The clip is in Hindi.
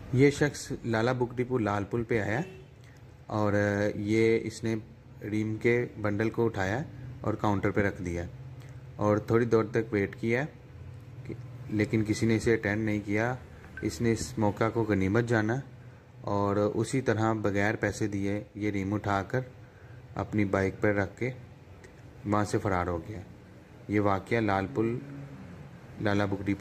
ये शख्स लाला बुक डिपो लाल पुल पर आया और ये इसने रीम के बंडल को उठाया और काउंटर पर रख दिया और थोड़ी देर तक वेट किया लेकिन किसी ने इसे अटेंड नहीं किया इसने इस मौका को गनीमत जाना और उसी तरह बगैर पैसे दिए ये रीम उठाकर अपनी बाइक पर रख के वहाँ से फ़रार हो गया ये वाक़ लाल पुल लाला बुक डिपो